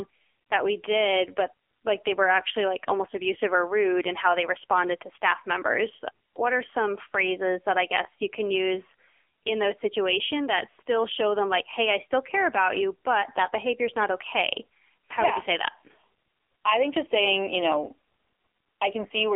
that we did, but like they were actually like almost abusive or rude in how they responded to staff members. What are some phrases that I guess you can use in those situations that still show them like, hey, I still care about you, but that behavior is not okay? How yeah. would you say that? I think just saying, you know, I can see where